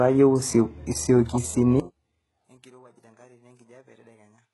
kayieu isokisini enkirowuaj nkatitin enkijiape tedekenya